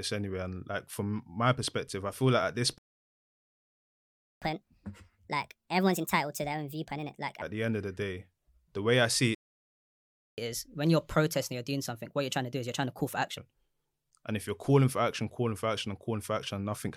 this anyway, and like from my perspective, I feel like at this point, like everyone's entitled to their own viewpoint in it. Like at the end of the day, the way I see it is when you're protesting, you're doing something, what you're trying to do is you're trying to call for action. And if you're calling for action, calling for action, and calling for action, and nothing